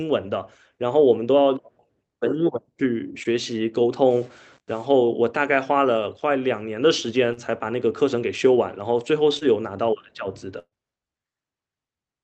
文的，然后我们都要用英文去学习沟通，然后我大概花了快两年的时间才把那个课程给修完，然后最后是有拿到我的教资的。